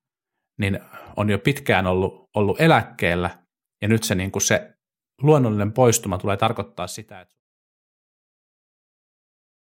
niin on jo pitkään ollut, ollut eläkkeellä, ja nyt se, niin kuin se luonnollinen poistuma tulee tarkoittaa sitä, että Suomessa on tosi monta paikakuntaa, jotka tulee